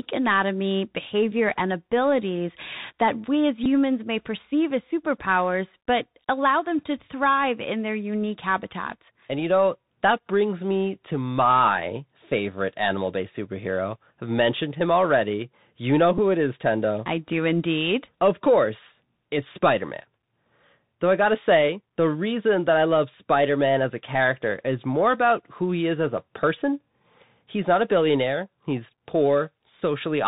anatomy, behavior, and abilities that we as humans may perceive as superpowers, but allow them to thrive in their unique habitats. And you know, that brings me to my favorite animal based superhero. I've mentioned him already. You know who it is, Tendo. I do indeed. Of course, it's Spider Man. Though I gotta say, the reason that I love Spider Man as a character is more about who he is as a person He's not a billionaire. He's poor, socially